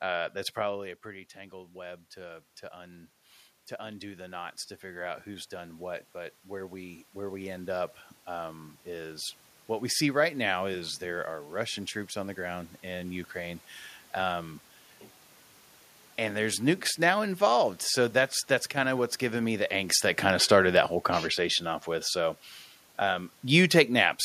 uh, that's probably a pretty tangled web to to un to undo the knots to figure out who's done what. But where we where we end up um, is what we see right now is there are Russian troops on the ground in Ukraine. Um, and there's nukes now involved. So that's that's kind of what's given me the angst that kind of started that whole conversation off with. So um, you take naps,